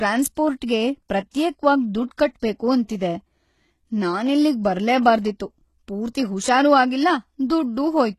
ಟ್ರಾನ್ಸ್ಪೋರ್ಟ್‌ಗೆ ಪ್ರತ್ಯೇಕ್ವಾಗ್‌ ದುಡ್ಡ್‌ ಕಟ್ಬೇಕು ಅಂತಿದೆ, ನಾನಿಲ್ಲಿಗ್‌ ಬರ್ಲೇ ಬಾರ್ದಿತ್ತು. ಪೂರ್ತಿ ಹುಷಾರೂ ಆಗಿಲ್ಲ, ದುಡ್ಡೂ ಹೋಯ್ತು.